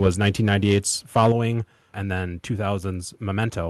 was 1998's Following, and then 2000's Memento.